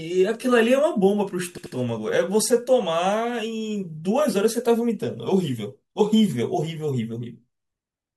aquilo ali é uma bomba pro estômago. É você tomar em duas horas você tá vomitando. É horrível. Horrível, horrível, horrível, horrível.